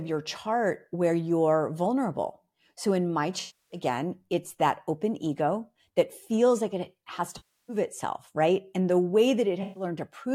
of your chart where you're vulnerable. So in my again, it's that open ego that feels like it has to itself, right? And the way that it has learned to prove